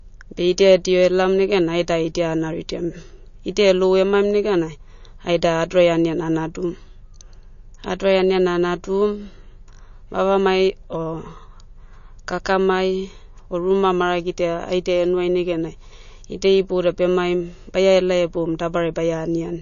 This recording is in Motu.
Beh idia edio elam negena aida idia anaridiam. Idia elou emaim negenai, aida adrai anian anadum. Adrai anian anadum, vavamai o, kakamai, o ruma maragidia haidia henuai negenai, idia iboda bemaim, baia helai heboum dabarai baia aniani.